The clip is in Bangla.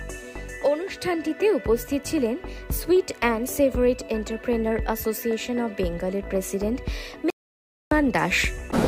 অনুষ্ঠানটিতে উপস্থিত ছিলেন sweet and savoury entrepreneur association of বেঙ্গলের প্রেসিডেন্ট ধীমান দাস